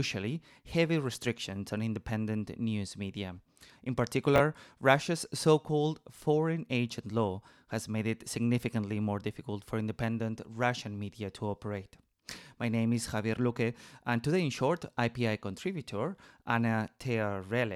crucially, heavy restrictions on independent news media. In particular, Russia's so called foreign agent law has made it significantly more difficult for independent Russian media to operate. My name is Javier Luque, and today, in short, IPI contributor Anna Tearele